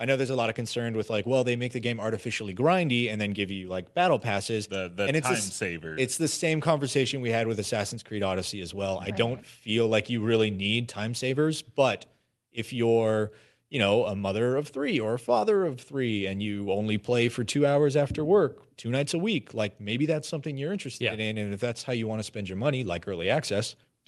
I know there's a lot of concern with like, well, they make the game artificially grindy and then give you like battle passes. The, the and it's time a, saver. It's the same conversation we had with Assassin's Creed Odyssey as well. Right. I don't feel like you really need time savers, but if you're you know, a mother of three or a father of three, and you only play for two hours after work, two nights a week. Like maybe that's something you're interested yeah. in, and if that's how you want to spend your money, like early access,